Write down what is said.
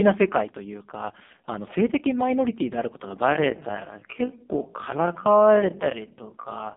な世界というかあの性的マイノリティであることがバレたら結構からかわれたりとか